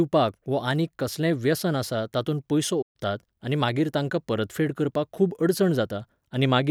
पिवपाक वो आनीक कसलेंय व्यसन आसा तातूंत पयसो ओंत्तात आनी मागीर तांकां परतफेड करपाक खूब अडचण जाता, आनी मागीर